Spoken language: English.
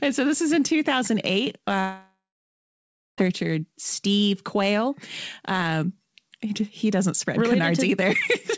and so this is in 2008 um, researcher Steve Quayle, um, he doesn't spread Related canards to- either.